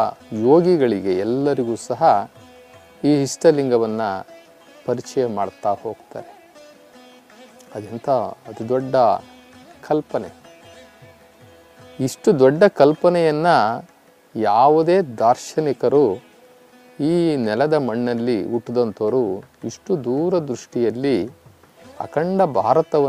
ಯೋಗಿಗಳಿಗೆ ಎಲ್ಲರಿಗೂ ಸಹ ಈ ಇಷ್ಟಲಿಂಗವನ್ನು ಪರಿಚಯ ಮಾಡ್ತಾ ಹೋಗ್ತಾರೆ ಅದೆಂಥ ಅತಿ ದೊಡ್ಡ ಕಲ್ಪನೆ ಇಷ್ಟು ದೊಡ್ಡ ಕಲ್ಪನೆಯನ್ನು ಯಾವುದೇ ದಾರ್ಶನಿಕರು ಈ ನೆಲದ ಮಣ್ಣಲ್ಲಿ ಹುಟ್ಟಿದಂಥವರು ಇಷ್ಟು ದೂರದೃಷ್ಟಿಯಲ್ಲಿ ಅಖಂಡ ಭಾರತವನ್ನು